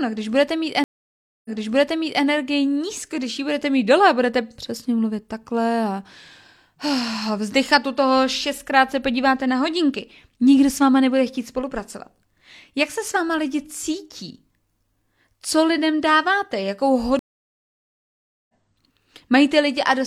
Když budete mít energii nízko, když ji budete mít dole, budete přesně mluvit takhle a, a vzdychat u toho šestkrát se podíváte na hodinky. Nikdo s váma nebude chtít spolupracovat. Jak se s váma lidi cítí? Co lidem dáváte? Jakou hodnotu mají ty lidi a